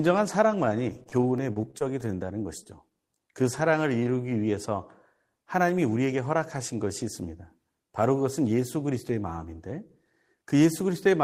진정한 사랑만이 교훈의 목적이 된다는 것이죠. 그 사랑을 이루기 위해서 하나님이 우리에게 허락하신 것이 있습니다. 바로 그것은 예수 그리스도의 마음인데 그 예수 그리스도의